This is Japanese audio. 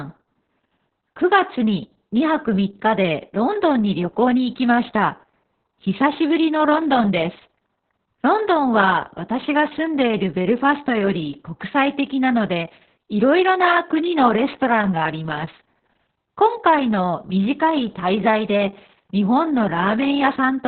ン。9月に2泊3日でロンドンに旅行に行きました。久しぶりのロンドンです。ロンドンは私が住んでいるベルファストより国際的なので、いろいろな国のレストランがあります。今回の短い滞在で、日本のラーメン屋さん